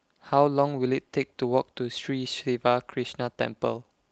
How Long Will IT Take to Walk to Sri Siva Krishna Temple